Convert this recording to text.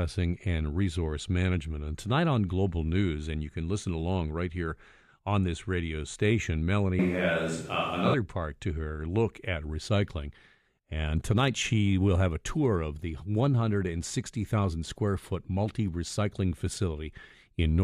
Processing and Resource Management. And tonight on Global News, and you can listen along right here on this radio station, Melanie has uh, another part to her look at recycling. And tonight she will have a tour of the 160,000 square foot multi recycling facility in